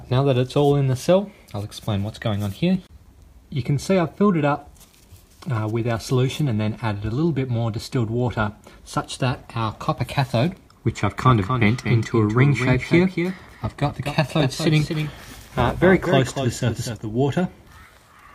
now that it's all in the cell I'll explain what's going on here you can see I've filled it up uh, with our solution and then added a little bit more distilled water such that our copper cathode which I've kind of bent into a ring shape here I've got the cathode sitting uh, very close to the surface of the water.